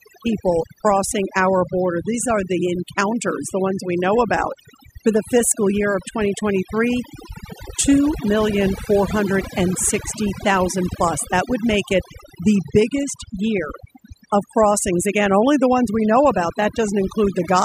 people crossing our border. These are the encounters, the ones we know about. For the fiscal year of 2023, 2,460,000 plus. That would make it the biggest year of crossings. Again, only the ones we know about. That doesn't include the